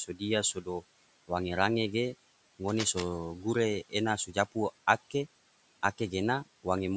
sodia sado wange range ge ngone so gure ena so japu ake, ake gena wange